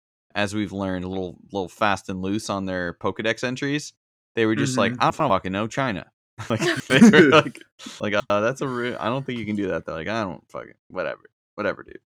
as we've learned, a little little fast and loose on their Pokedex entries. They were just mm-hmm. like, I don't fucking know China. like they were like, like oh, that's a real. I don't think you can do that. They're like, I don't fucking whatever, whatever, dude.